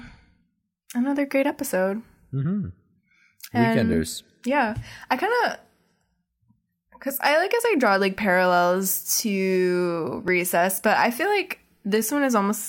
another great episode mm-hmm weekenders yeah i kind of because I like as I draw like parallels to Recess, but I feel like this one is almost